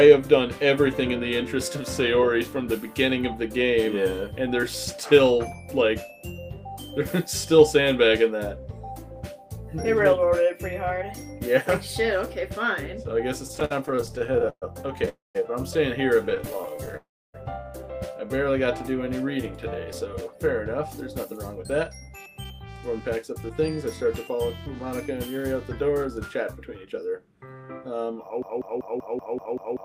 have done everything in the interest of Sayori from the beginning of the game. Yeah. And they're still like they're still sandbagging that. They railroaded it pretty hard. Yeah. Like, shit, okay, fine. So I guess it's time for us to head up. Okay, but I'm staying here a bit longer. I barely got to do any reading today, so fair enough. There's nothing wrong with that. Gordon packs up the things. I start to follow Monika and Yuri out the door as they chat between each other. Um,